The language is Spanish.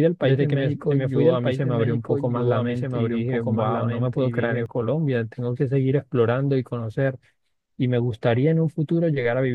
Desde que me, de- me fui del país de México, yo a mí se me abrió un poco más la mente y dije, wow, no me puedo quedar en Colombia, tengo que seguir explorando y conocer. Y me gustaría en un futuro llegar a